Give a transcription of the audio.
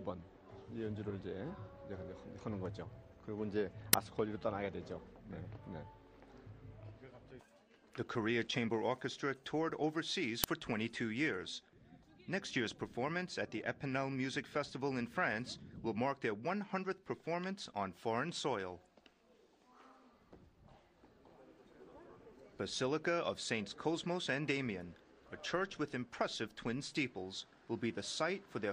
연주를 이제, 이제 하는 거죠. 그리고 이제 아스콜리로 떠나게 되죠. 네. 네. The Korea Chamber Orchestra toured overseas for 22 years. Next year's performance at the Epinal Music Festival in France will mark their 100th performance on foreign soil. Basilica of Saints Cosmas and Damian, a church with impressive twin steeples, will be the site for their